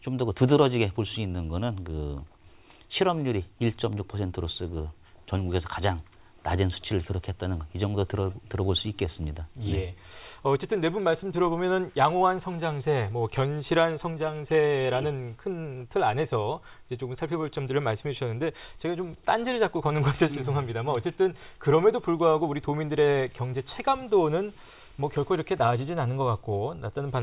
좀 더 그 두드러지게 볼 수 있는 거는 그 실업률이 1.6%로서 그 전국에서 가장 낮은 수치를 기록했다는 것, 이 정도 들어, 들어볼 수 있겠습니다. 네. 예. 어, 네. 어쨌든 네 분 말씀 들어보면 양호한 성장세, 뭐 견실한 성장세라는 예. 큰틀 안에서 이제 조금 살펴볼 점들을 말씀해 주셨는데 제가 좀 딴지를 자꾸 거는 것 같아서 음. 죄송합니다만 어쨌든 그럼에도 불구하고 우리 도민들의 경제 체감도는 뭐 결코 이렇게 나아지진 않은것 같고 낫다는